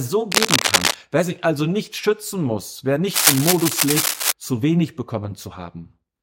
so geben kann, wer sich also nicht schützen muss, wer nicht im Modus lebt, zu wenig bekommen zu haben,